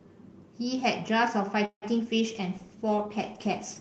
he had jars of fighting fish and four pet cats